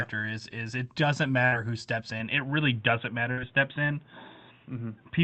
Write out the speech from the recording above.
character yeah. is is it doesn't matter who steps in. It really doesn't matter who steps in. Mm-hmm. People are